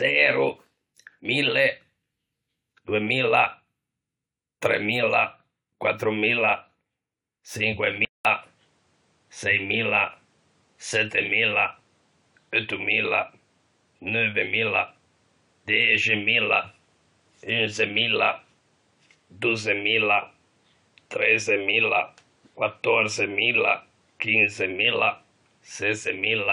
0,1000, 2000, 3000, 4000, 5000, 6000, 7000, 8000, 9000, 10000, 11000, 12000, 13000, 14000, 15000, 16000.